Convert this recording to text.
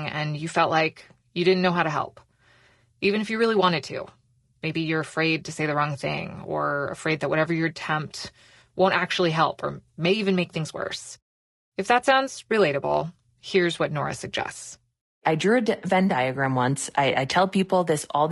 and you felt like you didn't know how to help, even if you really wanted to. Maybe you're afraid to say the wrong thing or afraid that whatever you attempt won't actually help or may even make things worse. If that sounds relatable, here's what Nora suggests. I drew a Venn diagram once. I, I, tell people this all the